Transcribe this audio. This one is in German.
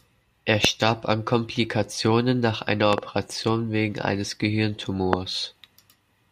Er starb an Komplikationen nach einer Operation wegen eines Gehirntumors.